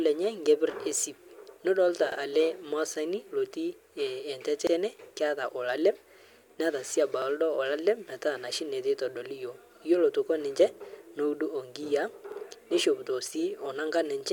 enkeper esimu nidolita ele maasani otii tatene Ajo keeta olalem Neeta sii ore sii aitoki neudi enkiyia nishopito aitoki Kuna nangan enye